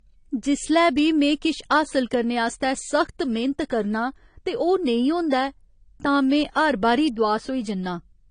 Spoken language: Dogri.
जिसलै बी में किश हासल करने आस्तै सख्त मेह्नत करनां ते ओह् नेईं होंदा ऐ तां में हर बारी दुआस होई जन्ना आं।